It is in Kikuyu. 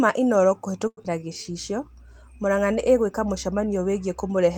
ma Inooro kũhĩtukĩra Gichichio, Muranga nĩ ĩgwika mũcemanio wĩgie kũmũrehe